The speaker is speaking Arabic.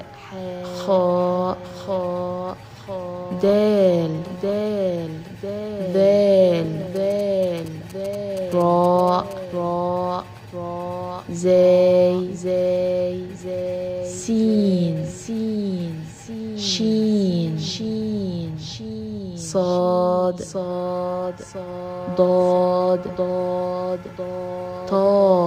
ح خاء خاء دال دال ذال ذال راء راء راء زاي زاي زاي سين سين شين شين صاد صاد ضاد ضاد ضاد